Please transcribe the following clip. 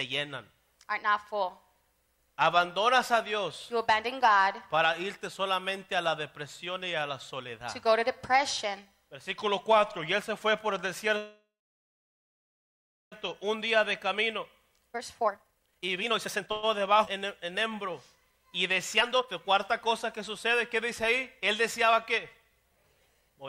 llenan. not Abandonas a Dios para irte solamente a la depresión y a la soledad. Versículo 4, y él se fue por el desierto un día de camino y vino y se sentó debajo enembro y deseando, La cuarta cosa que sucede, ¿qué dice ahí? Él deseaba qué?